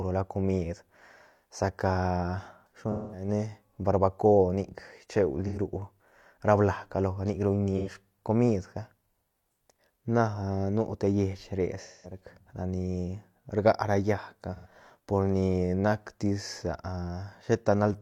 ra comid sa ca shilo ne barbaco nic cheuli ru ra blajca loga nic ruñ nish comidga na nu te lleich re a ni rga ra llaäcga por ni nac tis sheta nal